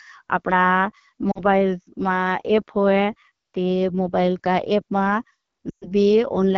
अपना मोबाल मा एफ। होए ती मोबाल का एफ मा दी ओनलाइन